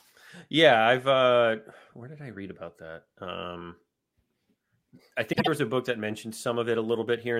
Yeah, I've uh where did I read about that? Um I think there was a book that mentioned some of it a little bit here